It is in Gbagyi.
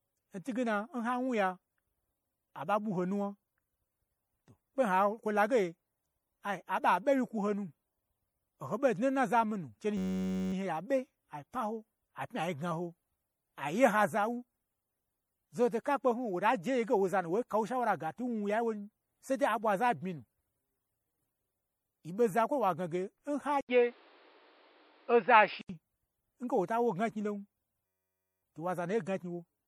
N twuge na n ha wnu ya, aɓa ɓwu ho nuwna, to kpein ha kwo la ge ai, a ɓe a ɓe wyi kwu ho nu, o ho ɓo dna n naza mii nu, che nu zhni ai ɓe a kpma ho, apmyi ai gnaho, a ye ha zawu, zaho to laa kpe hnu, wota je ye ge owo zanu wo ka wo shaura ga twu n wnu wnu ya n woin, sai dei a ɓwa za n bmyi nu, yi ɓei n zakwoi wa gnage, n hagye oza shin ge wota wo gnaknyi lo, to owa za nu ye gna knyi wo,